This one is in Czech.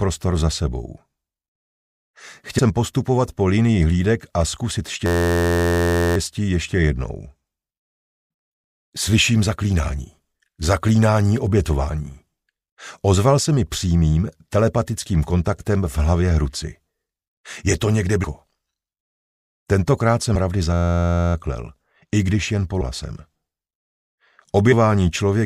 prostor za sebou. Chtěl jsem postupovat po linii hlídek a zkusit štěstí ještě jednou. Slyším zaklínání. Zaklínání obětování. Ozval se mi přímým telepatickým kontaktem v hlavě Hruci. Je to někde blízko. Tentokrát jsem doopravdy zaklel, i když jen polohlasem. Obětování člověka